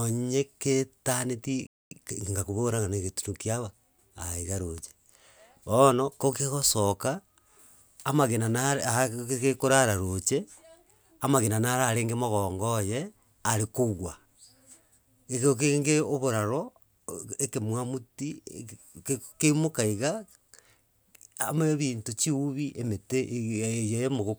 nonye kaetanetie inga kobora ng'a na egetutu kiaba aaiga roche bono kogegosoka amagena nare agegeg gekorara roche, amagena nare arenge mogongo oye, arekogwa igo genge oboraro og ekemwamu ti, kekikeimoka iga, ama ebinto chiubi, emete iga eye omogoko